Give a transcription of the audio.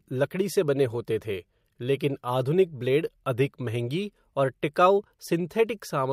लकड़ी से बने होते थे, लेकिन आधुनिक ब्लेड अधिक महंगी और टिकाऊ सिंथेटिक सामग्री